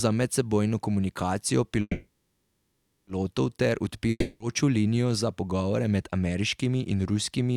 za medsebojno komunikacijo pilotov ter odpira vročo linijo za pogovore med ameriškimi in ruskimi